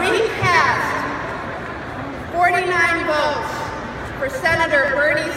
Senator Bernie